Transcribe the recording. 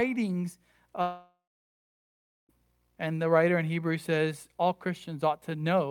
writings And the writer in Hebrews says all Christians ought to know